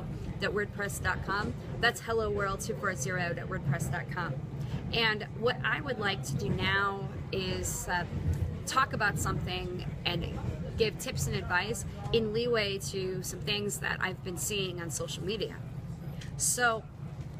240.wordpress.com. That's Hello World 240.wordpress.com. And what I would like to do now is uh, talk about something and give tips and advice in leeway to some things that I've been seeing on social media. So,